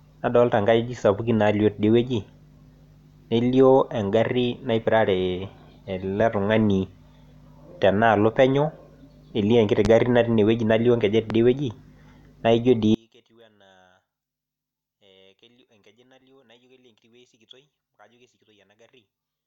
nadolta inkajijik sapukin teineweji, nelio egari naipirare ele tung'ani olio engeju penyo naa ijo dii ketiu enaa enkeju nalio , nelio eweji sikitoi amu kajo kisikitoi ena gari.